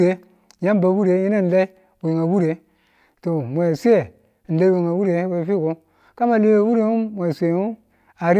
yan bau wure yani ng le wenga wure to mwe swiye n lai wenga wure we fiko kan man lai wuren ngu mwe swi a